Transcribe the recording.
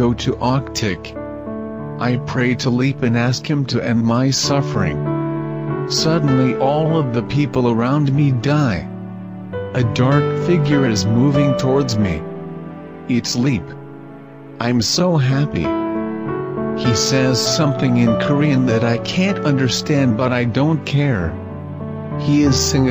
to Arctic. I pray to Leap and ask him to end my suffering. Suddenly all of the people around me die. A dark figure is moving towards me. It's Leap. I'm so happy. He says something in Korean that I can't understand but I don't care. He is singling